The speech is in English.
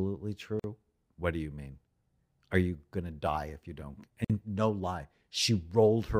true? What do you mean? Are you going to die if you don't? And no lie, she rolled her